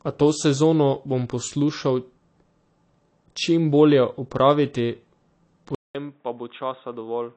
A to sezono bom poslušal čim bolje opraviti, potem pa bo časa dovolj.